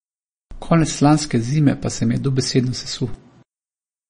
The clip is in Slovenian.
Konec lanske zime pa se mi je dobesedno sesul.